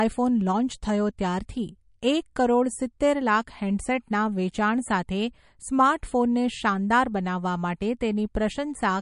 iPhone launch થયો ત્યારથી, એક કરોડ સિત્તેર લાખ હેન્ડસેટના વેચાણ સાથે સ્માર્ટફોનને શાનદાર બનાવવા માટે તેની પ્રશંસા